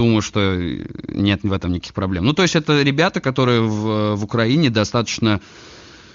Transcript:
думаю, что нет в этом никаких проблем. Ну, то есть это ребята, которые в, в Украине достаточно